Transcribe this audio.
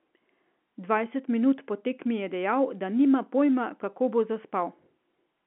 Dvajset minut po tekmi je dejal, da nima pojma, kako bo zaspal.